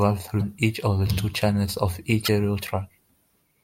involved on each of the two channels of each stereo track.